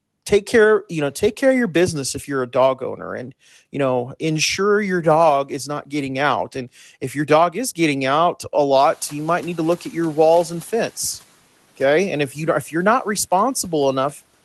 take care, you know, take care of your business if you're a dog owner and, you know, ensure your dog is not getting out. And if your dog is getting out a lot, you might need to look at your walls and fence. Okay. And if you, if you're not responsible enough